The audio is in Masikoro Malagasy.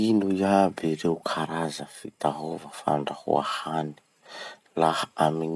Ino iaby ireo karaza fitaova fandrahoa hany? laha amy